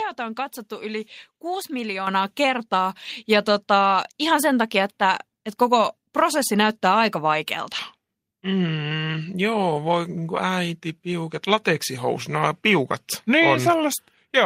videota on katsottu yli 6 miljoonaa kertaa ja tota, ihan sen takia, että, että koko prosessi näyttää aika vaikealta. Mm, joo, voi niin kuin äiti, piukat, lateeksi housu, no piukat Niin, on. sellaista, joo. joo.